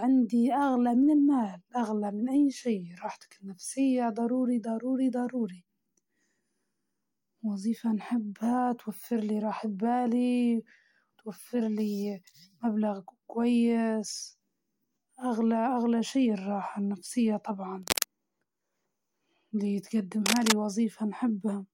وظيفة نحبها، فنخدم أكتر، ننجز أكتر، وما نحسش بالوقت، و الراحة النفسية أغلى من المال.